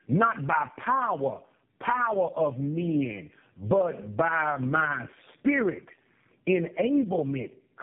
not by power, power of men, but by my spirit. Enablement